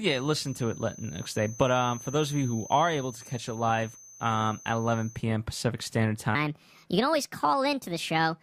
Yeah, listen to it next day. But um, for those of you who are able to catch it live um, at 11 p.m. Pacific Standard Time, you can always call in to the show